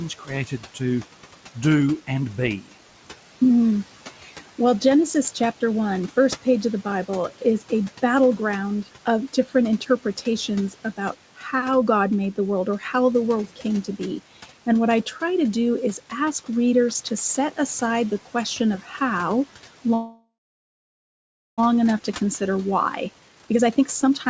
created to do and be? Mm. Well, Genesis chapter one, first page of the Bible, is a battleground of different interpretations about how God made the world or how the world came to be. And what I try to do is ask readers to set aside the question of how long enough to consider why. Because I think sometimes